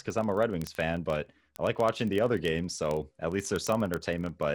because I'm a Red Wings fan, but I like watching the other games, so at least there's some entertainment. But